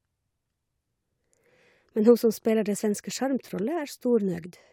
Men ho som spelar det svenske sjarmtrollet er stornøgd.